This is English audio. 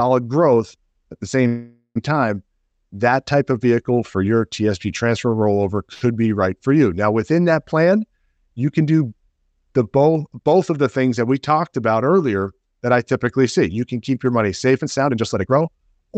solid growth at the same time, that type of vehicle for your TSP transfer rollover could be right for you. Now, within that plan, you can do the both both of the things that we talked about earlier that I typically see. You can keep your money safe and sound and just let it grow,